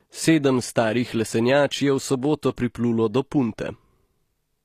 Sedem starih lesenjač je v soboto priplulo do Punte.